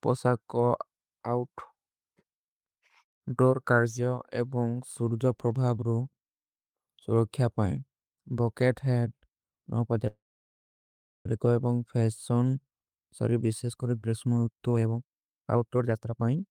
ପୋଶା କୋ out door କରଜଯୋଂ ଏବଂଗ। ସୁରୁଜୋ ପ୍ରଭାଗ ରୋ ସୁରୋଖ୍ଯା ପାଏଂଗ ଵେଶବଲ କୋ ସାଧାରାନୋଂ। ଦିନୋଂ ସରୀ ପ୍ରଭାଗ ରୋ ସୁରୁଜୋ ପ୍ରଭାଗ ରୋ ସୁରୋଖ୍ଯା